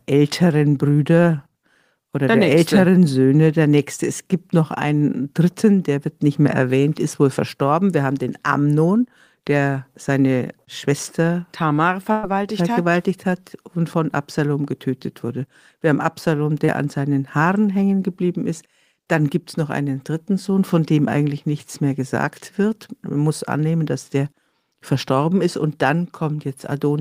älteren Brüder oder der, der älteren Söhne der nächste. Es gibt noch einen dritten, der wird nicht mehr erwähnt, ist wohl verstorben. Wir haben den Amnon, der seine Schwester Tamar vergewaltigt, vergewaltigt hat. hat und von Absalom getötet wurde. Wir haben Absalom, der an seinen Haaren hängen geblieben ist. Dann gibt es noch einen dritten Sohn, von dem eigentlich nichts mehr gesagt wird. Man muss annehmen, dass der verstorben ist und dann kommt jetzt Adonia